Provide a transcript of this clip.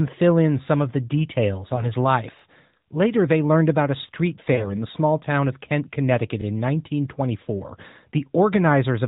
fill in some of the details on his life. Later, they learned about a street fair in the small town of Kent, Connecticut in 1924. The organizers